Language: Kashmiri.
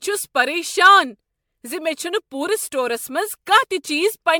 چھس پریشان ز مےٚ چھنہٕ پورٕ سٹورس منٛز کانہہ تہ چیز پننہ